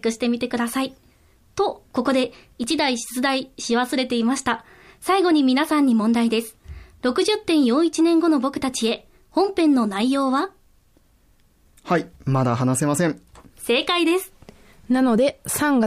ックしてみてくださいとここで1台出題し忘れていました最後に皆さんに問題です60.41年後の僕たちへ本編の内容ははいまだ話せません正解ですなので3